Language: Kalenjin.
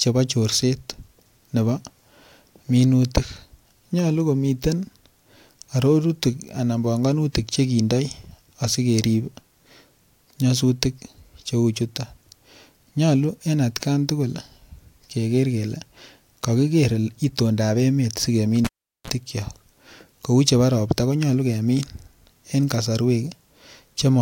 chebo chorset nebo minutik nyolu komiten arorutik anan panganutik Che kindoi asi kerib nyosutik cheu chuton nyolu en atkan tugul kokiker itondap emet asi kemine minutik kyok kou chebo Ropta ko nyolu kemin en kasarwek Che